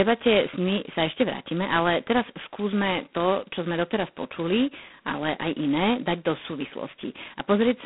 debate s nimi sa ešte vrátime, ale teraz skúsme to, čo sme doteraz počuli, ale aj iné, dať do súvislosti a pozrieť sa